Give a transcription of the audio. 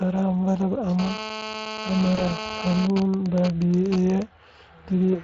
daraa malab ama xanuun baabi’iye dabiici